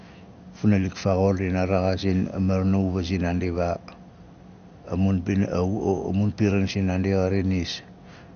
zinaandi vaa. A- a mun bing a- a- mun piran si naandi nis